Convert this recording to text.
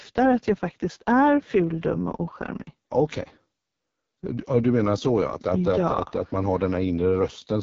att jag faktiskt är ful, dum och ocharmig. Okej. Okay. du menar så ja, att, att, ja. Att, att, att, man har den här inre rösten